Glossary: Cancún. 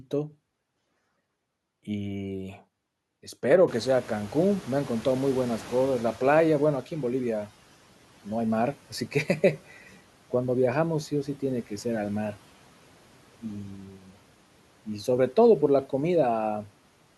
y espero que sea Cancún. Me han contado muy buenas cosas. La playa, bueno, aquí en Bolivia no hay mar, así que cuando viajamos sí o sí tiene que ser al mar. Y, y sobre todo por la comida